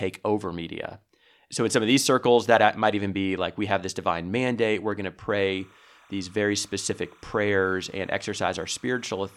take over media. So in some of these circles that uh, might even be like we have this divine mandate, we're going to pray these very specific prayers and exercise our spiritual